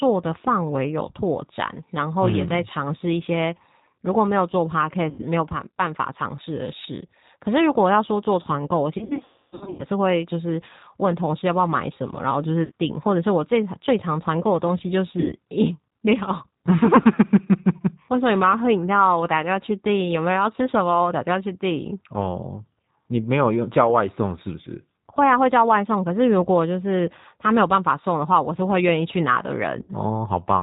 作的范围有拓展，然后也在尝试一些如果没有做 podcast 没有办办法尝试的事。可是如果要说做团购，其实生活中也是会就是问同事要不要买什么，然后就是订。或者是我最最常团购的东西就是饮料。问说有没有要喝饮料，我打电话去订；有没有要吃什么，我打电话去订。哦，你没有用叫外送是不是？会啊，会叫外送。可是如果就是他没有办法送的话，我是会愿意去拿的人。哦，好棒，